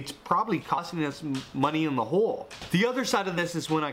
probably costing us money in the hole. The other side of this is when I